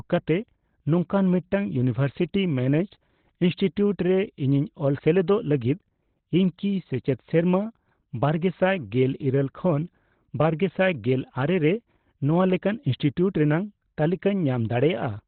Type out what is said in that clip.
ᱠᱟᱛᱮ ᱱᱚᱝᱠᱟᱱ ᱢᱤᱫᱴᱟᱝ ᱤᱭᱩᱱᱤᱵᱷᱨᱥᱤᱴᱤ ᱢᱮᱱᱮᱡᱰ ᱤᱱᱥᱴᱤᱴᱤᱭᱩᱴ ᱨᱮ ᱤᱧᱤᱧ ᱚᱞ ᱥᱮᱞᱮᱫᱚᱜ ᱞᱟᱹᱜᱤᱫ, ᱤᱧᱠᱤ ᱥᱮᱪᱮᱫ ᱥᱮᱨᱢᱟ ᱵᱟᱨᱜᱮᱥᱟᱭ ᱜᱮᱞ ᱤᱨᱟᱹᱞ ᱠᱷᱚᱱ ᱵᱨᱜᱮᱥᱟᱭ ᱜᱮᱞ ᱟᱨᱮ ᱨᱮ ᱱᱚᱣᱟ ᱞᱮᱠᱟᱱ ᱤᱱᱥᱴᱤᱴᱤᱭᱩᱴ ᱨᱮᱱᱟᱜ ᱛᱟᱞᱤᱠᱟᱧ ᱧᱟᱢ ᱫᱟᱲᱮᱭᱟᱜᱼᱟ ?